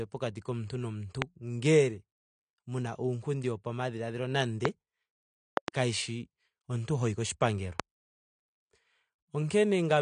pokati komuntu nomuntu ngele muna uunkundi wopamadhiladhilo nande kashishi omuntu ho yi koshipangelo. Onkene ngame